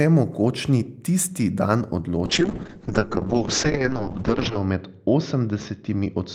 vsemogočni tisti dan odločil, da ga bo vseeno obdržal med osemdesetimi